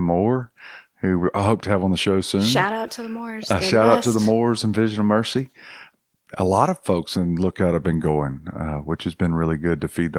Moore, who I hope to have on the show soon. Shout out to the Moores. Uh, shout best. out to the Moores and Vision of Mercy a lot of folks in Lookout have been going, uh, which has been really good to feed the